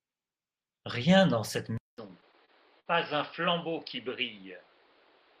Rien dans cette maison! pas un flambeau qui brille !